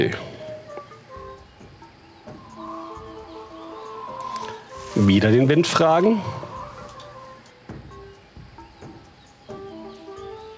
Wieder den Wind fragen.